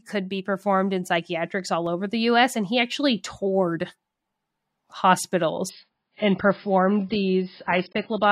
could be performed in psychiatrics all over the US and he actually toured hospitals and performed these ice pick